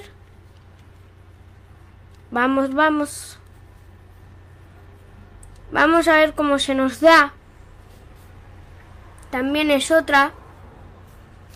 Vamos, vamos. Vamos a ver cómo se nos da. También es otra.